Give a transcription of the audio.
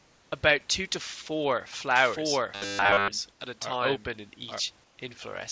About two to four flowers at a time are open in each inflorescence.